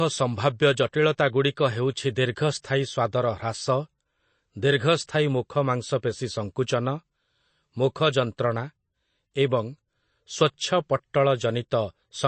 ସମ୍ଭାବ୍ୟ ଜଟିଳତାଗୁଡ଼ିକ ହେଉଛି ଦୀର୍ଘସ୍ଥାୟୀ ସ୍ୱାଦର ହ୍ରାସ, ଦୀର୍ଘସ୍ଥାୟୀ ମୁଖ ମାଂସପେଶୀ ସଙ୍କୁଞ୍ଚନ, ମୁଖ ଯନ୍ତ୍ରଣା ଏବଂ ସ୍ୱଚ୍ଛପଟ୍ଟଳଜନିତ